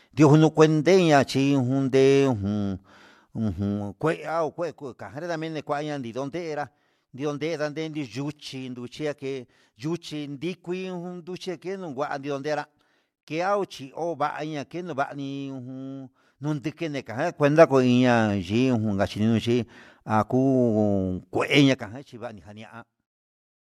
ndijo nuu kuenteiña chi junde jun ujun kue iha ho kué kuka jaña nri ni kuaña ndidonde enrá donde niunera yuchí nruchia ke'e chuchi nriku kuche kendion ngua ndon ndera keaucho onva'aña kenovani ujun ndudiki ni kua kee cuenta ndakuiña yii, inja achinochí akuu kueña ngachinro ña'a.